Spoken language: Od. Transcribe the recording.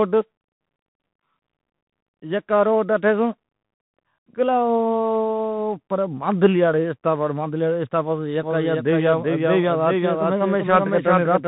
مین کیلی جھلین لا شاٹکٹ۔ راتی